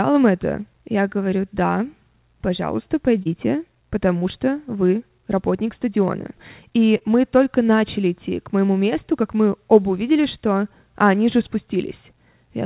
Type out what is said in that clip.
им это? Я говорю, да, пожалуйста, пойдите, потому что вы работник стадиона. И мы только начали идти к моему месту, как мы оба увидели, что... А они же спустились. Я